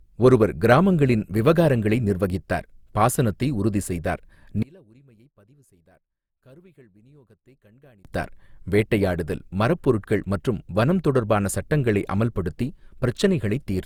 ஒருவர் கிராமங்களின் விவகாரங்களை நிர்வகித்தார், பாசனத்தை உறுதி செய்தார், நில உரிமையை பதிவு செய்தார், கருவிகள் விநியோகத்தை கண்காணித்தார், வேட்டையாடுதல், மரப் பொருட்கள் மற்றும் வனம் தொடர்பான சட்டங்களை அமல்படுத்தி, பிரச்சினைகளைத்